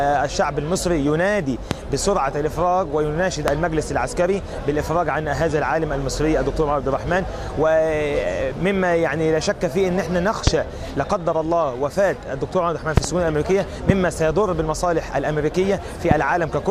آه، الشعب المصري ينادي بسرعة الإفراج ويناشد المجلس العسكري بالإفراج عن هذا العالم المصري الدكتور عمر عبد الرحمن ومما آه، يعني لا شك فيه أن احنا نخشى لا قدر الله وفاة الدكتور عمر عبد الرحمن في السجون الأمريكية مما سيضر بالمصالح الأمريكية في العالم ككل